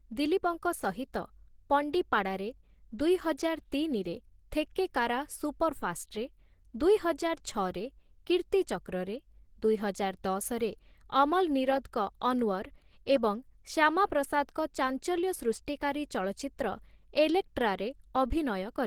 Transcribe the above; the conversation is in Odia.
ଦିଲ୍ଲୀପଙ୍କ ସହିତ ପଣ୍ଡିପ୍ପାଡାରେ, ଦୁଇ ହଜାର ତିନିରେ ଥେକ୍କେକାରା ସୁପରଫାଷ୍ଟ୍‌ରେ, ଦୁଇ ହଜାର ଛଅରେ କୀର୍ତ୍ତିଚକ୍ରରେ, ଦୁଇ ହଜାର ଦଶରେ ଅମଲ୍ ନୀରଦଙ୍କ 'ଅନୱର୍' ଏବଂ ଶ୍ୟାମାପ୍ରସାଦଙ୍କ ଚାଞ୍ଚଲ୍ୟସୃଷ୍ଟିକାରୀ ଚଳଚ୍ଚିତ୍ର 'ଏଲେକ୍ଟ୍ରାରେ' ଅଭିନୟ